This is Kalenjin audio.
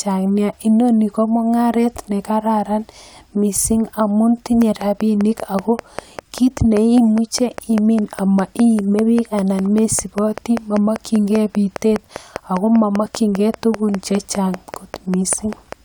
Nia. Inoni ko mungaret nekararan ako kit neimuche imin kityok ak maime book ak mokisibotee ak momonkyingei bitet ako momokyingei tuguun chechang missing.